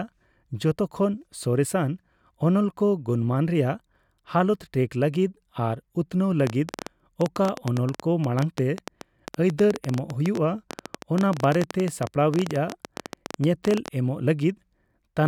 ᱡᱚᱛᱚᱠᱷᱚᱱ ᱥᱚᱨᱮᱥᱟᱱ ᱚᱱᱚᱞ ᱠᱚ ᱜᱩᱱᱢᱟᱱ ᱨᱮᱭᱟᱜ ᱦᱟᱞᱚᱛ ᱴᱨᱮᱠ ᱞᱟᱹᱜᱤᱫ ᱟᱨ ᱩᱛᱱᱟᱹᱣ ᱞᱟᱹᱜᱤᱫ ᱚᱠᱟ ᱚᱱᱚᱞ ᱠᱚ ᱢᱟᱲᱟᱝᱛᱮ ᱟᱹᱭᱫᱟᱹᱨ ᱮᱢᱚᱜ ᱦᱩᱭᱩᱜᱼᱟ ᱚᱱᱟ ᱵᱟᱨᱮᱛᱮ ᱥᱟᱥᱟᱯᱲᱟᱣᱤᱪ ᱟᱜ ᱧᱮᱛᱮᱞ ᱮᱢᱚᱜ ᱞᱟᱹᱜᱤᱫ